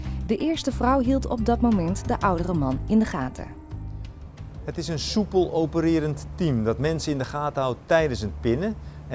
De eerste vrouw hield op dat moment de oudere man in de gaten. Het is een soepel opererend team dat mensen in de gaten houdt tijdens het pinnen en